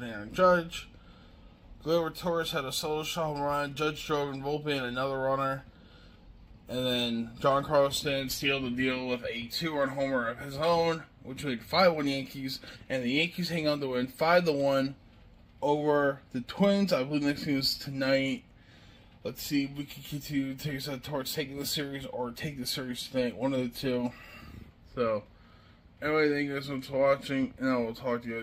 Aaron Judge. Gleyber Torres had a solo shot home run. Judge drove in Volpe and another runner. And then Giancarlo Stanton sealed the deal with a two-run homer of his own, which made 5-1 Yankees. And the Yankees hang on to win 5-1 over the Twins. I believe next game is tonight. Let's see if we can continue to take towards taking the series or take the series tonight. One of the two. So Anyway, thank you guys so much for watching, and I will talk to you